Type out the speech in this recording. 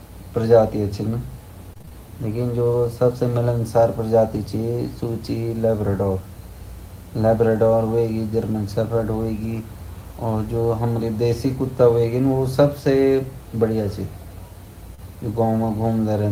नई वन खराब नई वन, पर जन रॉटविलर ची, पिटबुल ,जरमनशेपरेड़ यु ता खतरनाक वोन्दा पर जन लैब्राडोर छिन गोल्डन रिट्रीवर छिन अर हमार जु हमार लोकल कुत्ता वोन्दा भोत ही अच्छा वोन्दा, अच्छा कुत्ता वोन्दा यू ता जन इंसान चलदा वन ही चलदा यु ता बहुत ही